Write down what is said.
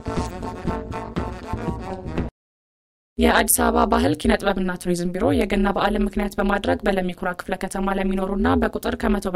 የአዲስ አበባ ባህል ኪነ ጥበብና ቱሪዝም ቢሮ የገና በዓልን ምክንያት በማድረግ በለሚኩራ ክፍለ ከተማ ለሚኖሩና በቁጥር ከመቶ